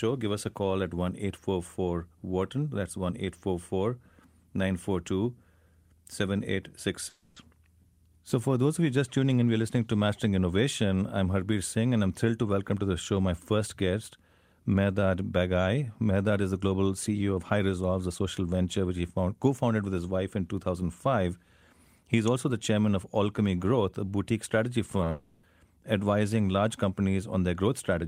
show, give us a call at 1 844 Wharton. That's 1 844 942 7866. So, for those of you just tuning in, we're listening to Mastering Innovation. I'm Harbir Singh, and I'm thrilled to welcome to the show my first guest, Mehrdad Baghai. Mehrdad is the global CEO of High Resolves, a social venture which he found, co-founded with his wife in 2005. He's also the chairman of Alchemy Growth, a boutique strategy firm advising large companies on their growth